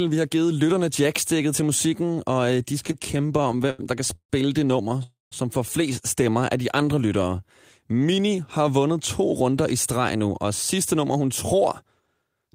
Vi har givet lytterne jackstikket til musikken, og øh, de skal kæmpe om, hvem der kan spille det nummer, som får flest stemmer af de andre lyttere. Mini har vundet to runder i streg nu, og sidste nummer, hun tror,